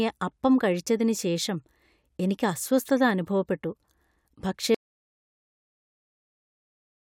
അപ്പം കഴിച്ചതിന് ശേഷം എനിക്ക് അസ്വസ്ഥത അനുഭവപ്പെട്ടു, ഭക്ഷ്യവിഷബാധ